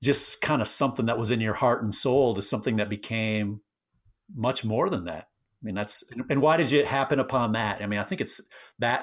just kind of something that was in your heart and soul to something that became much more than that? I mean, that's and why did it happen upon that? I mean, I think it's that